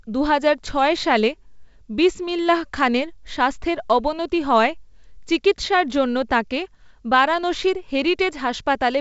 দুহাজার ছয় সালে, বিসমিল্লাহ্ খানের স্বাস্থ্যের অবনতি হওয়ায় চিকিৎসার জন্য তাঁকে বারাণসীর হেরিটেজ হাসপাতালে